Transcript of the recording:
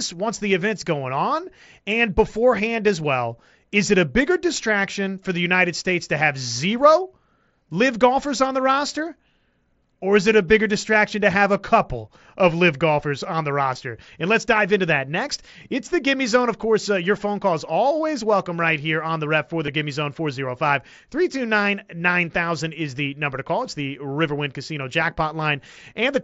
once the event's going on and beforehand as well. Is it a bigger distraction for the United States to have zero LIV golfers on the roster or is it a bigger distraction to have a couple of LIV golfers on the roster? And let's dive into that next. It's the Gimme Zone. Of course, uh, your phone call is always welcome right here on the rep for the Gimme Zone 405 329 9000 is the number to call. It's the Riverwind Casino jackpot line. And the